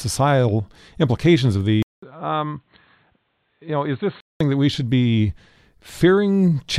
societal implications of these. Um, you know, is this something that we should be fearing,